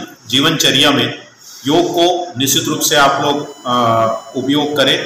जीवनचर्या में योग को निश्चित रूप से आप लोग उपयोग करें